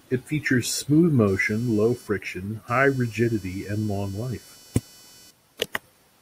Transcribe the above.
It features smooth motion, low friction, high rigidity and long life.